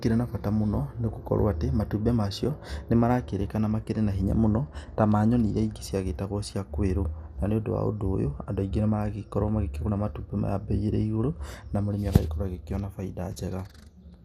nĩikĩrĩ na bata mũno nĩgũkorwo atĩ matumbĩ macio nĩmarakĩrĩkana makĩrĩ na hinya mũno ta ma nyoni iria ingĩ ciagĩtagwo cia kwĩrũ, na nĩũndũ wa ũndũ ũyũ andũ aingĩ nĩmaragĩkorwo magĩkĩgũra matumbĩ maya bei ĩrĩ igũrũ, na mũrĩmi agakorwo akĩona baida njega.